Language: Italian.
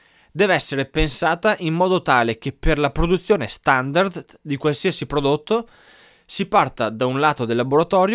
deve essere pensata in modo tale che per la produzione standard di qualsiasi prodotto si parta da un lato del laboratorio